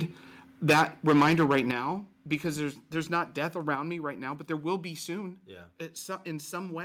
that reminder right now because there's there's not death around me right now but there will be soon yeah it's in some